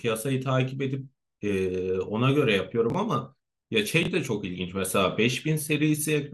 piyasayı takip edip e, ona göre yapıyorum ama ya şey de çok ilginç mesela 5000 serisi ekran